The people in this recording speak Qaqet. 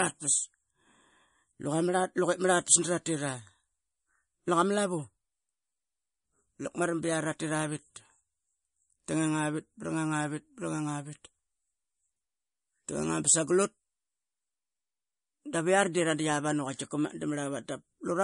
rlat pas. lugue mrlat pas dra tira luga mla vu laqmara briari ratira vit brangang avit tnganga bsaglute daviari de ra dia vanu dma Rlavat dap lura